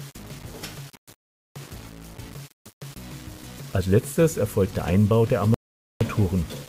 Als letztes erfolgt der Einbau der Armaturen.